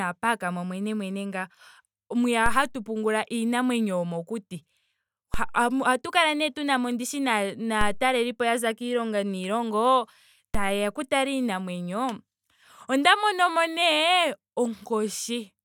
park momwene mwene ngaa. mwiya hatu pungula iinamwenyo yomokuti. Ohatu kala nee ndishi tunamo na- naatalelipo yaza kiilongo niilongo tayeya okutala iinamwenyo. Onda mono mo nee onkoshi.